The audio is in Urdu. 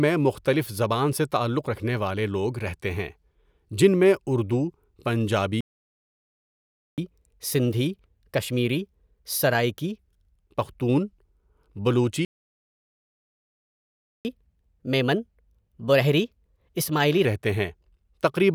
میں مختلف زبان سے تعلق رکھنے والے لوگ رہتے ہے جن میں اردو، پنجابی ،سندھی، کشمیری، سرائکی، پختون، بلوچی، میمن، بورہری، اسماعیلی رہتے ہے تقریبا